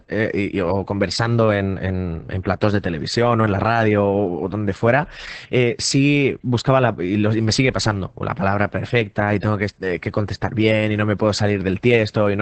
o conversando en, platos de televisión o en la radio o, donde fuera, sí buscaba la, y, me sigue pasando la palabra perfecta y tengo que, contestar bien y no me puedo salir del tiesto y